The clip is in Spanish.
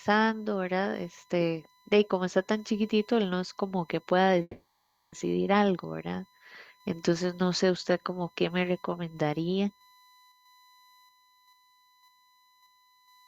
pensando, ¿verdad? Este, de y como está tan chiquitito, él no es como que pueda decidir algo, ¿verdad? Entonces no sé usted como qué me recomendaría.